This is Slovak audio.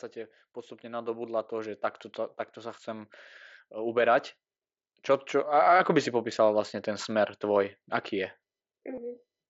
podstate postupne nadobudla to, že takto, to, takto sa chcem e, uberať, čo, čo, a ako by si popísala vlastne ten smer tvoj? Aký je? Uh-huh.